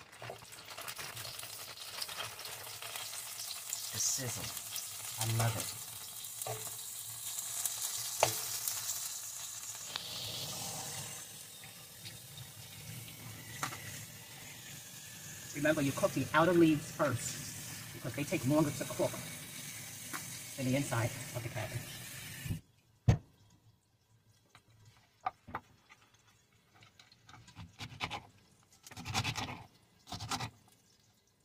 The sizzle. I love it. Remember, you cook the outer leaves first because they take longer to cook than the inside of the cabbage.